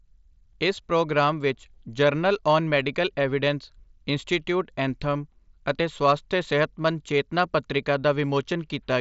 ਇਸ ਪ੍ਰੋਗਰਾਮ ਵਿੱਚ journal on medical evidence, institute anthem, ਅਤੇ ਸਵਾਸਥਯ ਸਿਹਤਮੰਦ ਚੇਤਨਾ ਪਤ੍ਰਿਕਾ ਦਾ ਵਿਮੋਚਨ ਕੀਤਾ